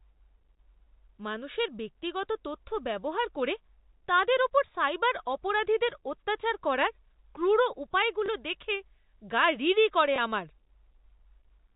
মানুষের ব্যক্তিগত তথ্য ব্যবহার করে তাদের উপর সাইবার অপরাধীদের অত্যাচার করার ক্রুর উপায়গুলো দেখে গা রিরি করে আমার।